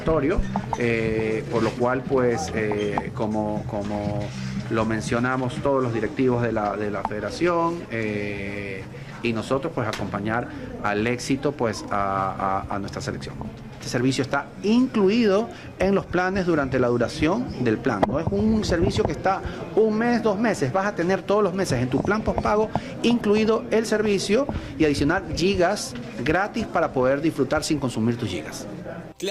eh, por lo cual pues eh, como, como lo mencionamos todos los directivos de la, de la federación, y nosotros pues acompañar al éxito pues a, nuestra selección. Este servicio está incluido en los planes durante la duración del plan. No es un servicio que está un mes, dos meses. Vas a tener todos los meses en tu plan postpago incluido el servicio y adicional gigas gratis para poder disfrutar sin consumir tus gigas.